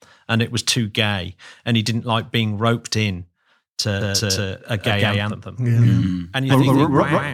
and it was too gay and he didn't like being roped in to to a gay anthem. Yeah. Mm. And you well, think, ro- wow.